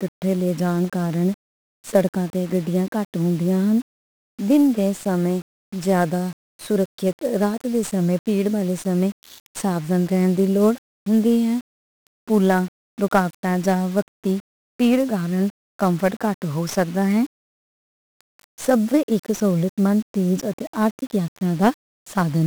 سب وے اک سہولت مند تے آرتھک یاترا دا سادھن